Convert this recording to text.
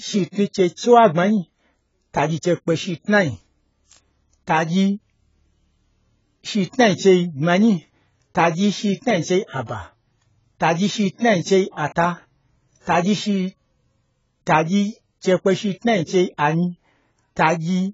shitnu chei chiwagbmanyi, tagyi n chei kpe shitnai, tagyi shitnai n chei gbmanyi, tagyi shitnai n chei aba, tagyi shitnai n chei ata, tagyi shi tagyi n chei kpe shitnai chei